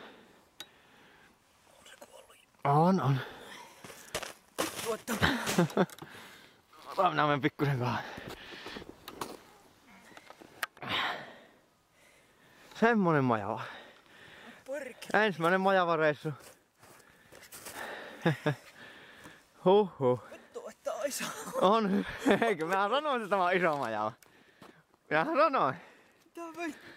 On On, on. Tuotta. minä menen pikkusen kaan. Semmonen maja on. Ensimmäinen majavareissu. Huhhuh. Vittu, että on iso. On. Eikö? Mä sanoin, että tämä on iso majava. Mä sanoin. Mitä vittu?